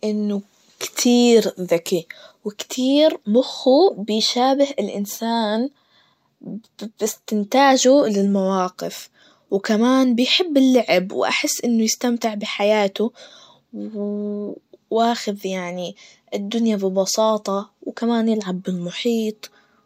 لأنه كتير ذكي, وكتير مخه بيشابه الإنسان, وبب- باستنتاجه للمواقف, وكمان بيحب اللعب, واحس إنه يستمتع بحياته, وآخذ يعني الدنيا ببساطة, وكمان يلعب بالمحيط,